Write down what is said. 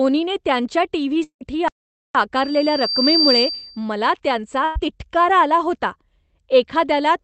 सोनीने त्यांच्या टीव्हीसाठी आकारलेल्या रकमेमुळे मला त्यांचा तिटकारा आला होता, एखाद्याला